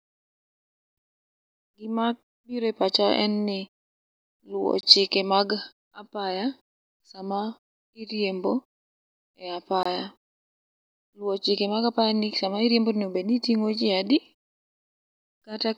Gima biro e pacha en ni luwo chike mag apaya sama iriembo e apaya. Luwo chike mag apaya ni sama iriembo onego bed ni iting'o ji adi kata